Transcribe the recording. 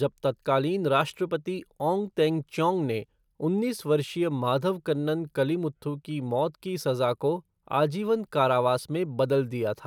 जब तत्कालीन राष्ट्रपति ओंग तेंग च्योंग ने उन्नीस वर्षीय माथवकन्नन कलीमुथु की मौत की सजा को आजीवन कारावास में बदल दिया